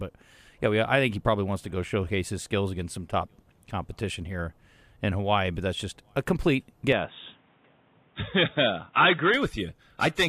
But yeah, we, I think he probably wants to go showcase his skills against some top competition here in Hawaii. But that's just a complete guess. I agree with you. I think